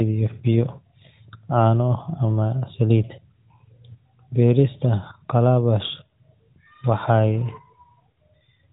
biyo cano ama salid. Berista kalabash waxey